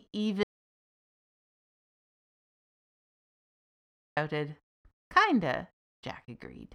even shouted. Kinda, Jack agreed.